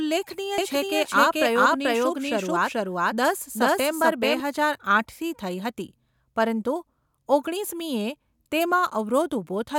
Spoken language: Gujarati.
ઉલ્લેખનીય છે કે આ પ્રયોગની શુભ શરૃવાત, દસ સપ્ટેમ્બર બે હજાર આઠ થી થઈ હતી, પરંતુ ઓગણીસમીએ તેમાં અવરોધ ઊભો